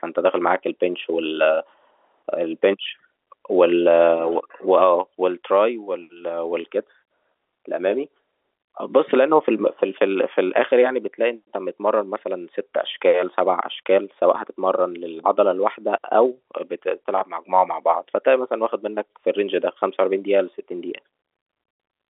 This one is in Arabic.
فأنت داخل معاك البنش والبنش وال البنش وال- و- وآه، والتراي وال- والكتف الأمامي بص لانه في الم... في ال... في, ال... في الاخر يعني بتلاقي انت متمرن مثلا ست اشكال سبع اشكال سواء هتتمرن للعضله الواحده او بت... بتلعب مجموعه مع بعض فتلاقي مثلا واخد منك في الرينج ده 45 دقيقه ل 60 دقيقه